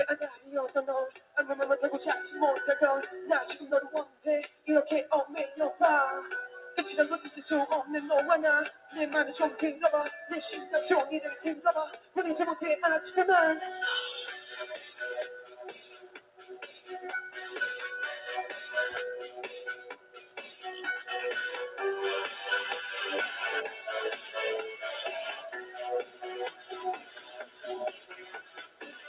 아달이었던널 아무 말 못하고 자지 못한 걸나 지금 너를 원해 이렇게 얽매여봐 끝이란 건 있을 수 없는 너와 나내 맘을 좀 들어봐 내 심장 소리를 들어봐 보내지 못해 아직도 난